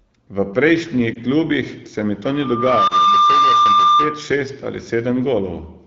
V prejšnji klubih se mi to ni dogajalo, dosegel sem po pet, šest ali sedem golov.